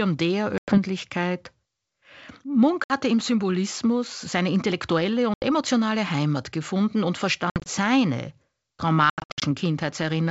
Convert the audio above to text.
der Öffentlichkeit. Munk hatte im Symbolismus seine intellektuelle und emotionale Heimat gefunden und verstand seine traumatischen Kindheitserinnerungen